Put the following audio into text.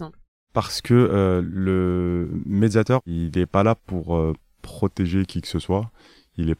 exemple parce que le médiateur, il n'est pas là pour protéger qui que ce soit il n'est